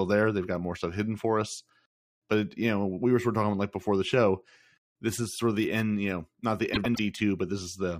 there. They've got more stuff hidden for us. But it, you know, we were sort of talking like before the show. This is sort of the end. You know, not the end of D two, but this is the